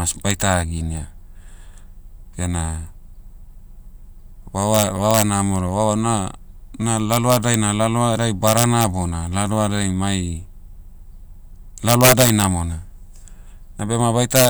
mas baita haginia. Bena, vava- vava na'hamaoroa vava na- na lalohadai na lalohadai badana bona lalohadai mai, lalohadai namona. Na bema baita,